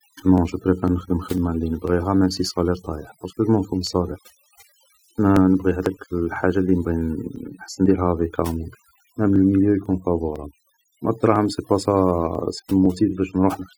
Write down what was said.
نون جو بريفار نخدم الخدمة اللي نبغيها مام سي السالار طايح, بارسكو جو مون فو من السالار نبغي هداك الحاجة اللي نبغي نحس نديرها افيك أمور, مام لو ميليو يكون فافورابل, ما دراهم سي با سا سو كي مو موتيف باش نروح نخدم